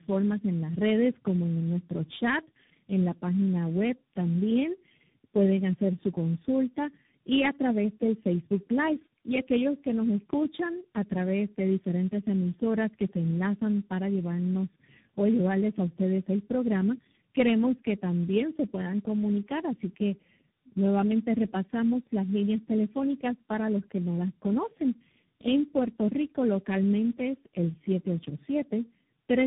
plataformas en las redes, como en nuestro chat, en la página web también pueden hacer su consulta y a través del Facebook Live y aquellos que nos escuchan a través de diferentes emisoras que se enlazan para llevarnos o llevarles a ustedes el programa. Queremos que también se puedan comunicar, así que nuevamente repasamos las líneas telefónicas para los que no las conocen. En Puerto Rico localmente es el 787